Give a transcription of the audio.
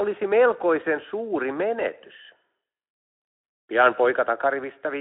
olisi melkoisen suuri menetys. Pian poika takarivistä